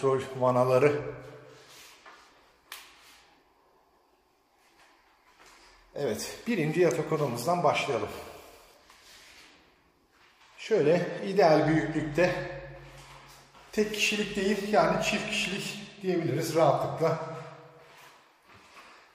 vanaları. Evet, birinci yatak odamızdan başlayalım. Şöyle ideal büyüklükte tek kişilik değil yani çift kişilik diyebiliriz rahatlıkla.